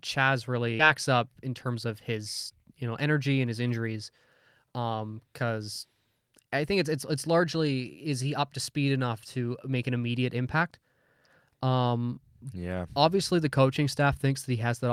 Chaz really stacks up in terms of his, you know, energy and his injuries. Um, because I think it's it's it's largely is he up to speed enough to make an immediate impact? Um, yeah. Obviously, the coaching staff thinks that he has that